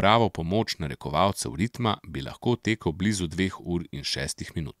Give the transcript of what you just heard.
pravo pomoč narekovalcev ritma, bi lahko tekel blizu dveh ur in šestih minut.